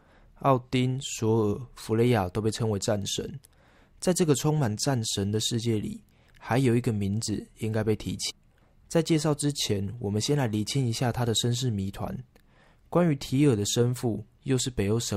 奥丁、索尔、弗雷亚都被称为战神。在这个充满战神的世界里，还有一个名字应该被提起在介绍之前，我们先来理清一下他的身世谜团。关于提尔的生父，又是北欧神